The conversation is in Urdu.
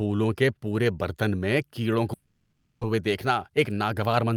پھولوں کے پورے برتن میں کیڑوں کو ہوئے دیکھنا ایک ناگوار